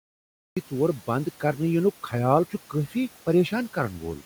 گھر طور بند کرنہٕ یِنٗك خیال چھٗ کٲفی پریشان کرن وول ۔